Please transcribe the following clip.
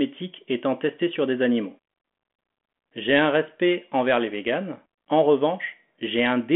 cosmétique étant testé sur des animaux. J'ai un respect envers les véganes, en revanche, j'ai un